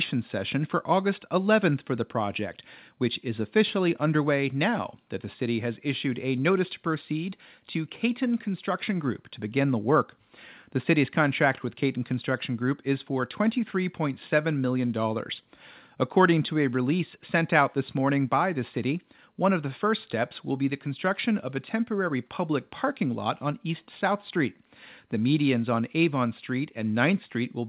session for August 11th for the project, which is officially underway now that the city has issued a notice to proceed to Caton Construction Group to begin the work. The city's contract with Caton Construction Group is for $23.7 million. According to a release sent out this morning by the city, one of the first steps will be the construction of a temporary public parking lot on East South Street. The medians on Avon Street and 9th Street will